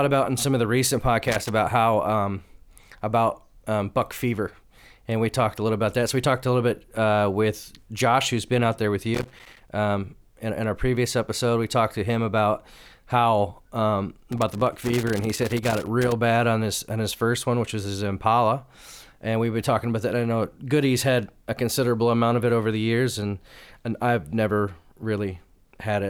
about in some of the recent podcasts about how um, about um, buck fever, and we talked a little about that. So we talked a little bit uh, with Josh, who's been out there with you. Um, in, in, our previous episode, we talked to him about how um, about the buck fever, and he said he got it real bad on his on his first one, which was his Impala. And we've been talking about that. I know Goody's had a considerable amount of it over the years, and and I've never really had